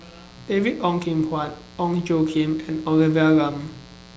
David Ong Kim Huat Ong Tjoe Kim and Olivia Lum